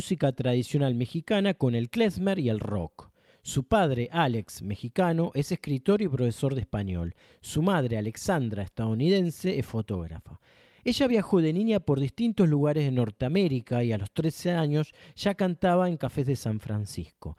música tradicional mexicana con el klezmer y el rock. Su padre, Alex, mexicano, es escritor y profesor de español. Su madre, Alexandra, estadounidense, es fotógrafa. Ella viajó de niña por distintos lugares de Norteamérica y a los 13 años ya cantaba en cafés de San Francisco.